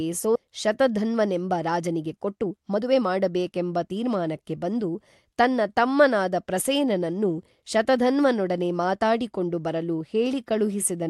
ಶತಧನ್ವನೆಂಬ ರಾಜನಿಗೆ ಕೊಟ್ಟು ಮದುವೆ ಮಾಡಬೇಕೇಂಬತೀರ್ಮಾನಕ್ಕೆ ಬಂದು ತನ್ನ ತಮ್ಮನಾದ ಪ್ರಸೇನನನ್ನು ಶತಧನ್ವನೊಡನೆ ಮಾತಾಡಿ ಕೊಂಡು ಬರಲು ಹೇಳಿ ಕಳುಹಿಸಿದನು